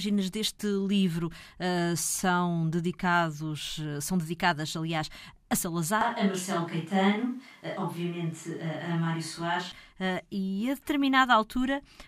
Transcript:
páginas deste livro uh, são dedicados, ah, são dedicadas, aliás, a Salazar, a Marcelo Caetano, ah, obviamente a Mário Soares, e a determinada altura